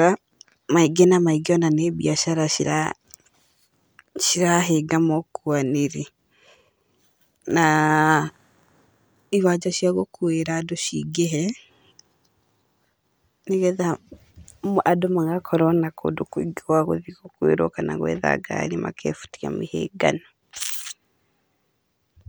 maingĩ na maingĩ mbiacara cirahĩnga mũkuanĩre, na iwanja cia gũkuĩra andũ cingĩhe, nĩgetha andũ magakorwo na kũndũ kũingĩ gwa gũthiĩ gũkuĩrwo kana gwetha ngari, magebutia mĩhĩnga ĩno.